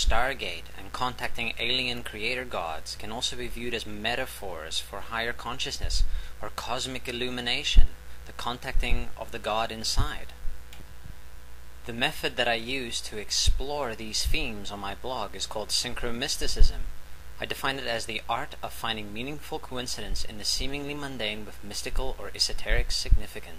Stargate and contacting alien creator gods can also be viewed as metaphors for higher consciousness or cosmic illumination, the contacting of the god inside. The method that I use to explore these themes on my blog is called synchromysticism. I define it as the art of finding meaningful coincidence in the seemingly mundane with mystical or esoteric significance.